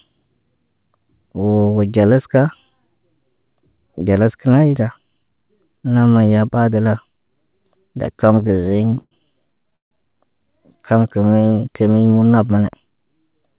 woo, wo ɟalaska, ɟalas kə ayda. Nam yapadəla dakom kə ziɲ kam kime kilmiɲ mun nap na ne.